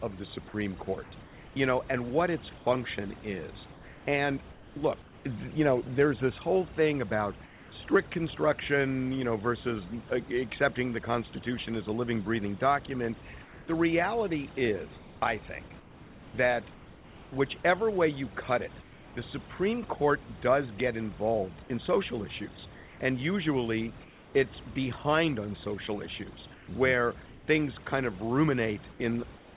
of the Supreme Court, you know, and what its function is. And look, you know, there's this whole thing about strict construction, you know, versus uh, accepting the Constitution as a living, breathing document. The reality is, I think, that whichever way you cut it, the Supreme Court does get involved in social issues. And usually, it's behind on social issues mm-hmm. where things kind of ruminate in